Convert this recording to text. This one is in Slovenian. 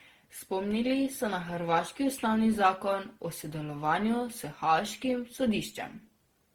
Spomnili so na hrvaški ustavni zakon o sodelovanju s haaškim sodiščem.